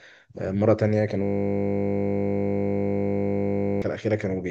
آه، مرة تانية كانوا الأخيرة كانوا